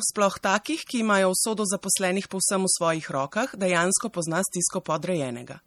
sploh takih, ki imajo usodo zaposlenih povsem v svojih rokah, dejansko pozna stisko podrejenega?